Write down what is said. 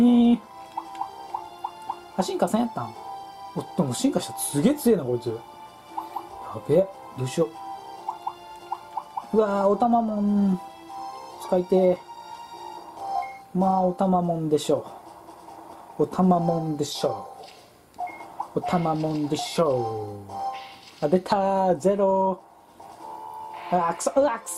ミあ進化せんやったんおっとも進化したすげえ強えなこいつやべえどうしよううわおたまもん使いてまあおたまもんでしょうおたまもんでしょうおたまもんでしょうあ出たゼロあくそうわく